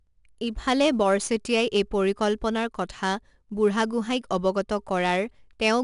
ঈফালে বৰ্চেতিয়াই এই পৰিকল্পনাৰ কথা বুঢ়াগোহাঁইক অৱগত কৰাৰ তেওঁ